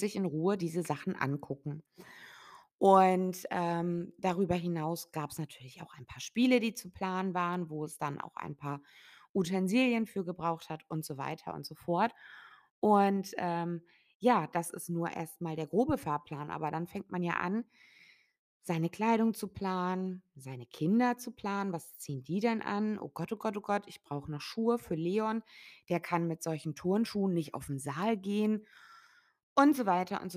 sich in Ruhe diese Sachen angucken. Und ähm, darüber hinaus gab es natürlich auch ein paar Spiele, die zu planen waren, wo es dann auch ein paar Utensilien für gebraucht hat und so weiter und so fort. Und ähm, ja, das ist nur erstmal der grobe Fahrplan, aber dann fängt man ja an, seine Kleidung zu planen, seine Kinder zu planen. Was ziehen die denn an? Oh Gott, oh Gott, oh Gott, ich brauche noch Schuhe für Leon. Der kann mit solchen Turnschuhen nicht auf den Saal gehen und so weiter und so